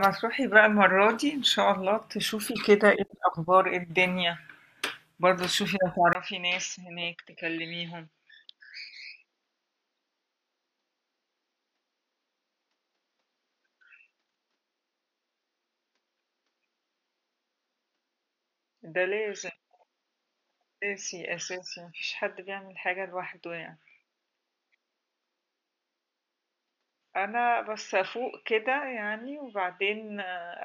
تروحي بقى المرة دي ان شاء الله تشوفي كده ايه الاخبار ايه الدنيا برضو تشوفي لو تعرفي ناس هناك تكلميهم ده لازم أساسي، أساسي، ما فيش حد بيعمل حاجة لوحده يعني. أنا بس أفوق كده يعني وبعدين آه،